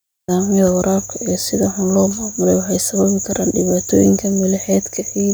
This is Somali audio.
Nidaamyada waraabka ee sida xun loo maamulay waxay sababi karaan dhibaatooyin milixeedka ciidda.